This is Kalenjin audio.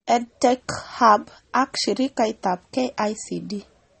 EdTech Hub ak shirikaitab KICD